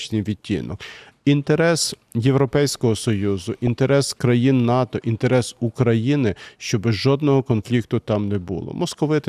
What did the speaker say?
відтінок. Інтерес Європейського союзу, інтерес країн НАТО, інтерес України, щоб жодного конфлікту там не було. Московити,